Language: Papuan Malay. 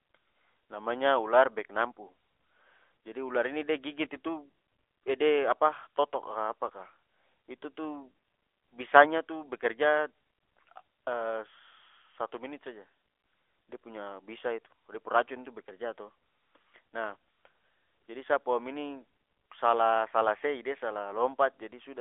Namanya ular beknampu. Jadi ular ini de gigit itu, de apa totok kah apa kah itu tu bisanya bekerja satu menit saja. De punya bisa itu, de pu racun itu bekerja to. Nah, jadi sa pu om ini salah salah- sei. De salah lompat jadi, sudah